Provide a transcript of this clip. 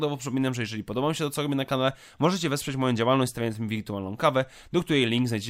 przypominam, że jeżeli podoba mi się to, co robię na kanale, możecie wesprzeć moją działalność stawiając mi wirtualną kawę, do której link znajdziecie